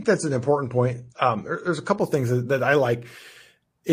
that's an important point. Um, there, there's a couple things that, that I like. If